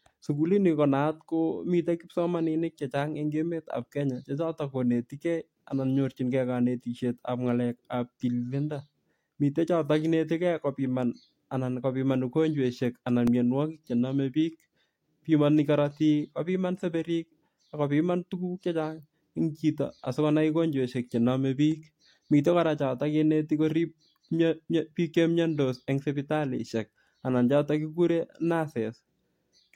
sukulini konaat komitei kipsomaninik chechang' eng' emetab Kenya chechotok konetigei anan nyorchingei kanetishetab ng'alekab tililindo mitei choto inetilei kopiman anan kopiman ugonjweshek anan miyonwokik chenomei biik bimoni korotik kopiman seperek akopiman tukuk chechang' eng' chito asikonai ugonjweshek chenomei biik mitei kora choto keneti korib biik cheimiyondos eng' sipitalishek anan chotok kikure nurses